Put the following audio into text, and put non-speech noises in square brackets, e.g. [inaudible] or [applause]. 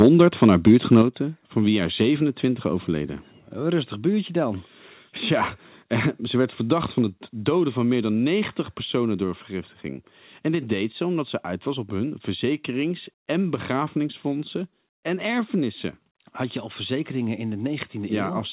100 van haar buurtgenoten, van wie er 27 overleden. Een rustig buurtje dan. [laughs] Ja, eh, ze werd verdacht van het doden van meer dan 90 personen door vergiftiging. En dit deed ze omdat ze uit was op hun verzekerings- en begrafenisfondsen en erfenissen. Had je al verzekeringen in de 19e eeuw?